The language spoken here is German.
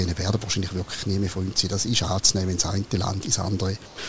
werden wahrscheinlich wirklich nie mehr Freunde sein. Das ist anzunehmen, wenn das eine Land ins andere